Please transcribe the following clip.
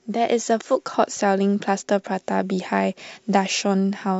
there is a food court selling Plaster Prata behind Deshawn's